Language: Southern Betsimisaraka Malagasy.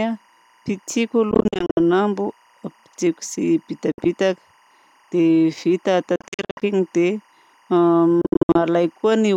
a pitihiko aloha ny ananambo pitihiko bitabita dia vita tanteraka iny dia alaiko koa ny